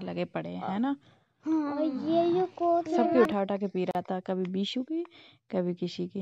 लगे पड़े है ना हाँ, सब भी उठा उठा के पी रहा था कभी बीशु की कभी किसी की